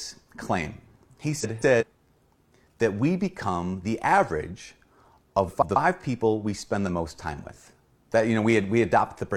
claim. He said that we become the average of the five people we spend the most time with. That you know, we we adopt the